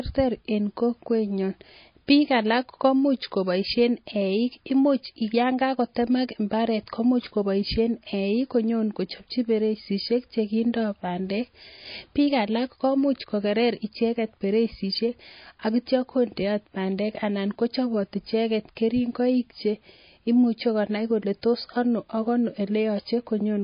terter en kokwetnyun, biik alak koimuch koboisien eik imuch yan kakotemak mbaret komuch koboisie eik kochopchi beresisiek chekindoo bandek. Biik alak komuch kokerer beresisiek ak itya kondeot bandek anan kochobot icheket keringoik cheimuche konai kole tos ano ak ano eleyoche konyon